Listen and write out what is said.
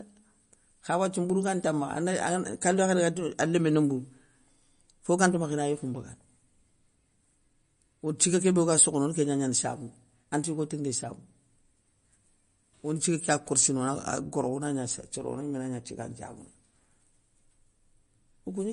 dé, kha wathia mbourou ganta makha, ane kalou yakharé adou a lémé na mbou fo ganta makha ina a yokou mbagandi. Od thiga kébé oga sokhono, one kéngna gnana sabouné, ante yigo tirindini sabouné, one thiga kéya korssini ona agoro ona gna sa thioro oyimé ni na gna thigan nthiabouné. Okou gni